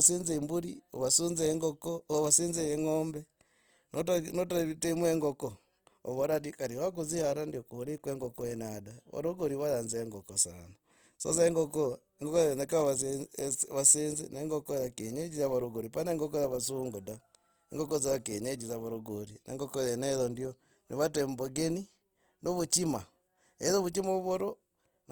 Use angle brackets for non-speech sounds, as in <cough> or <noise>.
navasinzaa imbuli ovasinz <hesitation> engoko ovasinz <hesitation> engombe natavi natavidze engoko overa ndi kari wakudzi ahenao kuriko engoko awenao da varagori vayanza engoko awenao yavasinza neingoko ya kienyeji ya varogori hapana engoko yavasungu da engoko ya kienyeji ya varagori engoko yoneyo dza ndyo nivatehe mumbungeni novuchima eeh vuchima vuvoro